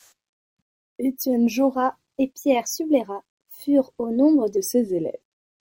Étienne Jeaurat et Pierre Subleyras furent au nombre de ses élèves.